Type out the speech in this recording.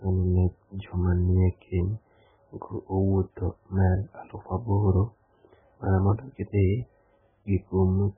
ni ne joma nie keny go owuotho mael aluf aboro mana mondo gidhi gikum